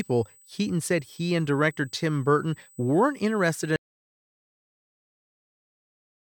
People, Keaton said he and director Tim Burton weren't interested in